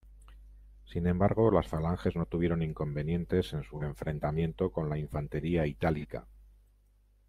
Sin embargo, las falanges no tuvieron inconvenientes en su enfrentamiento con la infantería itálica.